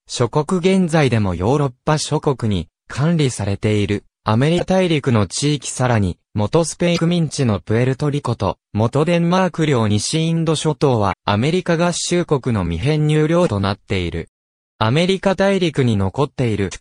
諸国現在でもヨーロッパ諸国に管理されているアメリ大陸の地域さらに元スペ民地のプエルトリコと元デンマーク領西インド諸島はアメリカ合衆国の未編入領となっている。アメリカ大陸に残っている主